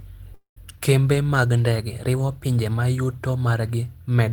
Kembe mag ndege riwo pinje ma yuto margi